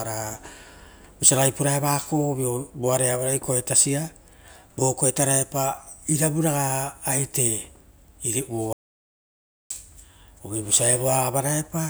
oa purapavoi vosa ragai koetapieva o ko vosia vore avaraepa eravuraga aite vo uva oire vosia evoa avaraepa